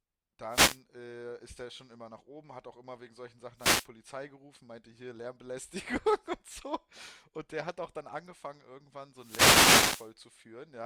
dann äh, ist er schon immer nach oben, hat auch immer wegen solchen Sachen dann die Polizei gerufen, meinte hier Lärmbelästigung und so. Und der hat auch dann angefangen, irgendwann so ein Lärmprotokoll zu führen, ja,